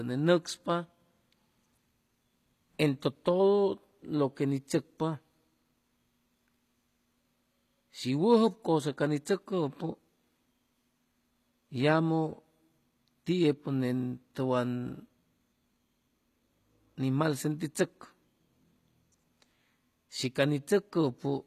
nen nʉcspa entʉ todo lo que ni tzʉcpa shi wʉjʉp cʉsa ca ni tzʉcʉpʉ yamʉ tiepʉ nen tʉwan ni mal sentichʉcʉ shi ca ni tzʉcʉpʉ